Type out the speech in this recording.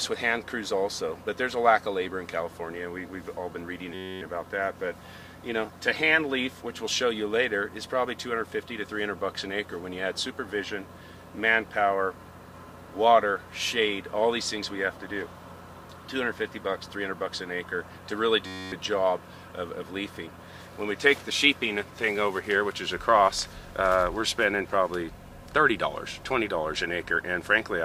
with hand crews also, but there's a lack of labor in California. We, we've all been reading and about that, but you know, to hand leaf, which we'll show you later, is probably 250 to 300 bucks an acre when you add supervision, manpower, water, shade, all these things we have to do. 250 bucks, 300 bucks an acre to really do good job of, of leafing. When we take the sheeping thing over here, which is across, uh, we're spending probably $30, $20 an acre, and frankly, I